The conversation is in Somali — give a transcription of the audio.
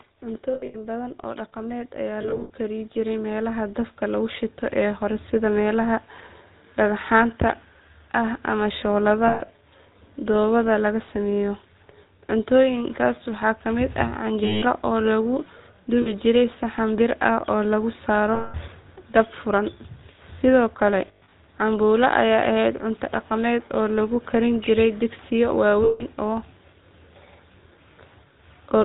Cuntooyin badan oo dhaqameed ayaa lagu kari jiray meelaha dabka lagu shito ee hore sida meelaha dhagaxaanta ah ama shooladaha dhoobada laga sameeyo. Cuntooyinkaas waxaa ka mid ah canjeero oo lagu dubi jiray saxan bir ah oo lagu saaro dab furan. Sidoo kale, cambuulo ayaa ahayd cunto dhaqameed oo lagu karin jiray digsiyo waaweyn oo